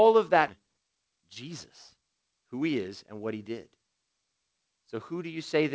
of that Jesus, who he is and what he did. So, who do you say that